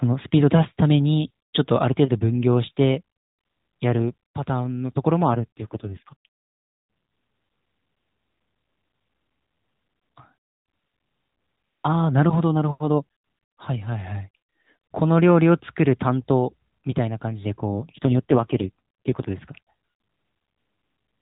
のスピード出すために、ちょっとある程度分業してやるパターンのところもあるっていうことですかああー、なるほど、なるほど。はいはいはい。この料理を作る担当みたいな感じで、こう、人によって分けるっていうことですか